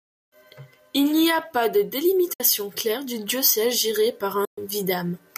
Il n'y avait pas de délimitation claire du diocèse géré par un vidame.